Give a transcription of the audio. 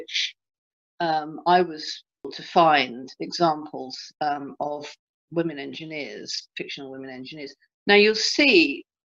which um, I was to find examples um, of women engineers, fictional women engineers. Now you'll see